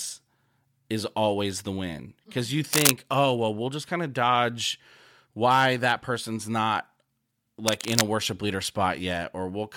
is always the win because you think, oh, well, we'll just kind of dodge why that person's not like in a worship leader spot yet or we'll